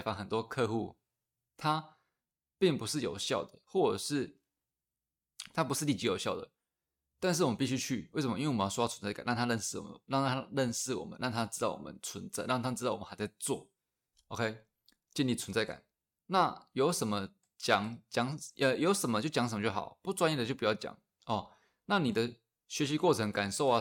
访很多客户，他并不是有效的，或者是他不是立即有效的。但是我们必须去，为什么？因为我们要刷存在感，让他认识我们，让他认识我们，让他知道我们存在，让他知道我们还在做。OK，建立存在感。那有什么讲讲呃，有什么就讲什么就好，不专业的就不要讲哦。那你的学习过程感受啊，